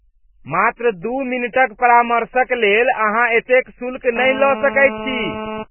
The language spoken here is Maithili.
मात्र दू मिनटक परामर्शक लेल अहाँ एतेक शुल्क नहि लऽ सकैत छी !